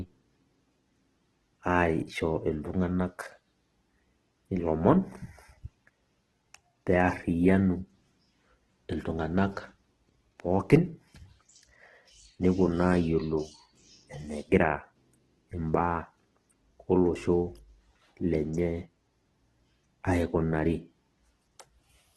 aisho iltung'anak ilomon, pearriyianu iltung'anak pookin, nepuo naa ayiolou enegira imbaa olosho lenye aikunari.